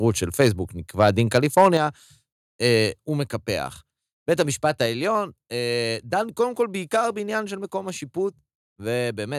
של פייסבוק נקבע דין קליפורניה, אה, הוא מקפח. בית המשפט העליון אה, דן קודם כל בעיקר בעניין של מקום השיפוט, ובאמת